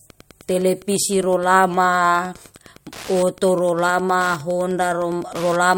Telepisi rolama, oto rolama, honda rolama,